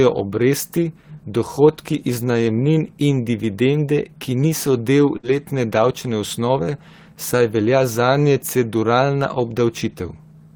obresti, dohodki iz najemnin in dividende, ki niso del letne davčne osnove, saj velja zanje cedularna obdavčitev.